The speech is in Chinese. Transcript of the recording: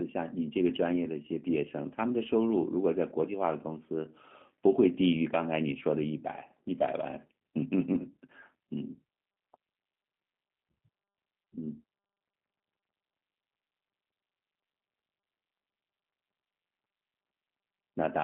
像你这个专业的一些毕业生，他们的收入如果在国际化的公司，不会低于刚才你说的一百一百万。嗯嗯嗯嗯嗯，那当